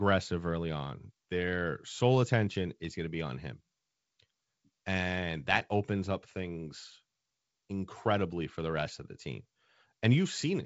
aggressive early on, their sole attention is going to be on him, and that opens up things incredibly for the rest of the team. And you've seen